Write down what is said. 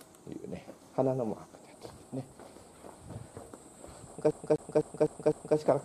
ていうね、花のマークでね。昔からこ